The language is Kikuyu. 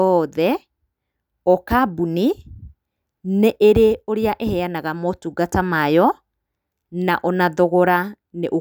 ciothe, o kambũni, nĩ ĩrĩ ũrĩa ĩheanaga motungata mayo, na o na thogora nĩ